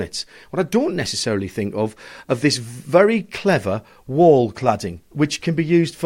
What I don't necessarily think of, of this very clever wall cladding, which can be used